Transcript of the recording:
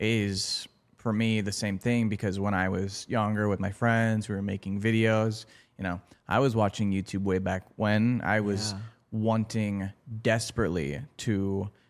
is for me the same thing because when I was younger with my friends, we were making videos. You know, I was watching YouTube way back when I was. Yeah wanting desperately to